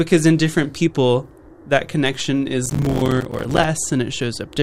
because in different people, that connection is more or less and it shows up